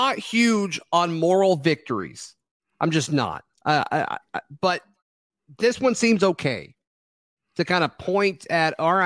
not huge on moral victories. I'm just not. Uh, I, I, but this one seems okay to kind of point at all